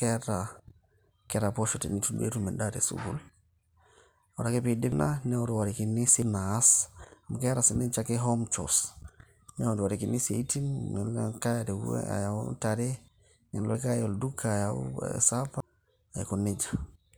keta keraposho tenetu duo enya endaa te sukul ore ake peidip ina neorokoni isiatin naas amu keeta sinche home chores neorokini isiatin na neo oboo areu ntare nelo olikae olduka ayau sapa aikoneijia.